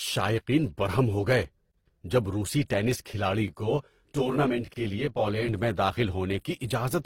شائقین برہم ہو گئے جب روسی ٹینس کھلاڑی کو ٹورنامنٹ کے لیے پولینڈ میں داخل ہونے کی اجازت